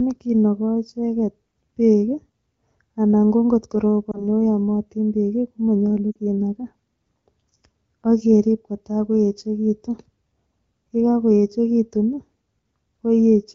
i,kinogoo icheget beek anan kot ko robooni o yomotiin beek komonyolu kinagaa, ak kerb kotakoyechekituun, yekakoyechegetun i koiyee